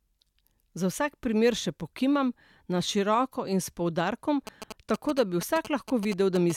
Za vsak primer še pokimam, na široko in s poudarkom, tako da bi vsak lahko videl, da